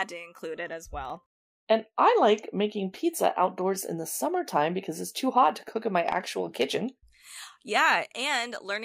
to include it as well. And I like making pizza outdoors in the summertime because it's too hot to cook in my actual kitchen. Yeah, and learning